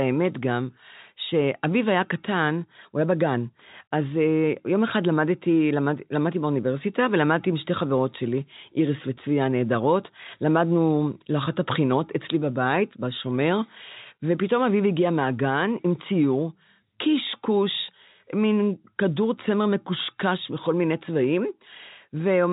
לאמת גם, שאביו היה קטן, הוא היה בגן. אז uh, יום אחד למדתי, למד, למדתי באוניברסיטה, ולמדתי עם שתי חברות שלי, איריס וצבי הנהדרות. למדנו לאחת הבחינות אצלי בבית, בשומר, ופתאום אביו הגיע מהגן עם ציור, קשקוש. מין כדור צמר מקושקש בכל מיני צבעים, והוא